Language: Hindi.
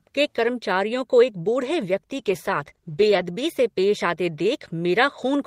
आपके कर्मचारियों को एक बूढ़े व्यक्ति के साथ बेअदबी से पेश आते देख मेरा ख़ून